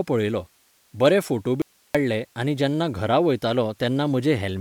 पळयलो. बरे फोटो काडले आनी जेन्ना घरा वयतालों तेन्ना म्हजें हेल्मेट